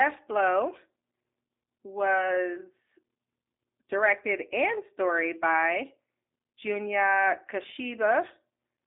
Death Blow was directed and story by Junya Koshiba,